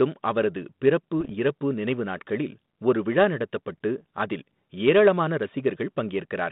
அவரது பிறப்பு, இறப்பு நினைவு நாட்களில் ஒரு விழா நடத்தப்பட்டு அதில் ஏராளமான ரசிகர்கள் பங்கேற்கிறார்கள்.